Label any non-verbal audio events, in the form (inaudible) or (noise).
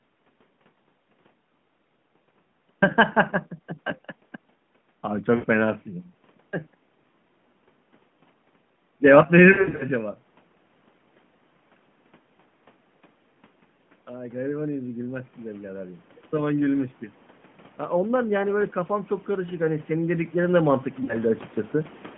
(laughs) Abi çok fenasın ya. Cevap verir miydi acaba? Ay gariban yüzü gülmez ki be birader ya. Ne zaman gülmüştü. Ha, ondan yani böyle kafam çok karışık. Hani senin dediklerin de mantıklı geldi açıkçası.